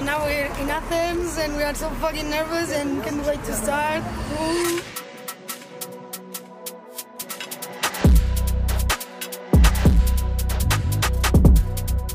Now we're in Athens and we are so fucking nervous and can't wait to start. Ooh.